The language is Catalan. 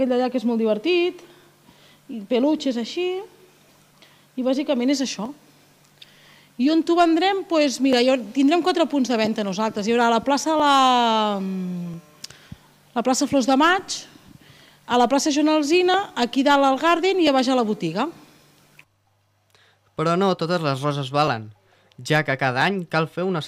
d'allà que és molt divertit, i peluches així, i bàsicament és això. I on t'ho vendrem? Doncs pues, mira, tindrem quatre punts de venda nosaltres. Hi haurà la plaça de la... Mm, la plaça Flors de Maig, a la plaça Joan Alzina, aquí dalt al Garden i a baix a la botiga. Però no totes les roses valen ja que cada any cal fer una